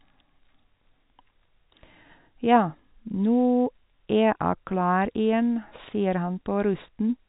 - Ja, nu e æ klar igjen, sier han på rustent